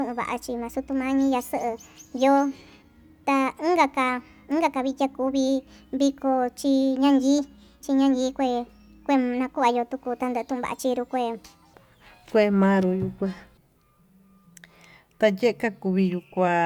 xachi maxuu tuñani axuu yo ta unka ka'a unka kavichiá kuvii viko chi ñanyii chinayi kué, kue nakuayu tuku tantun va'a chinru kué manru yuku tayeka kuvii yuu kuá